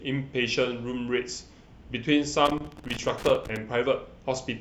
inpatient room rates between some restructured and Private Hospitals